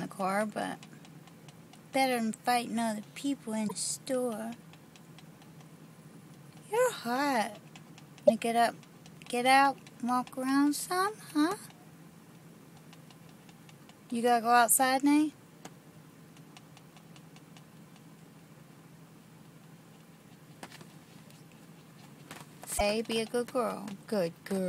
the car, but better than fighting other people in the store. You're hot. You to get up? Get out, walk around some, huh? You gotta go outside Nate. Stay, be a good girl. Good